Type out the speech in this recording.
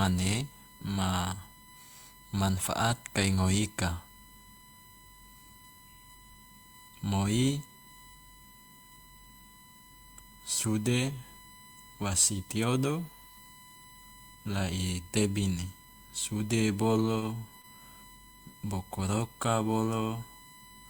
mane ma manfaat kai ngoe ika. Moi sude wasi tiodo la i tebini, sude bolo, bokoroka bolo,